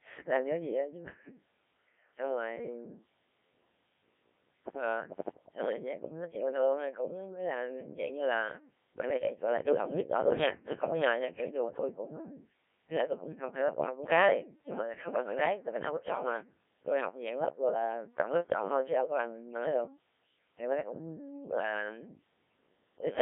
làm như cái gì á chứ xong rồi Ờ, xong rồi về cũng nói chuyện bình thường rồi cũng mấy là dạng như là bạn ấy sẽ gọi là chủ động giúp đỡ tôi nha tôi không có nhờ nha kiểu dù tôi cũng ý là tôi cũng học hay đó cũng học cũng khá đi nhưng mà không bằng bạn đấy tại bạn ấy học lớp chọn mà tôi học dạng lớp gọi là cận lớp chọn thôi chứ đâu có bằng bạn đấy được thì bạn ấy cũng gọi là ý là sẽ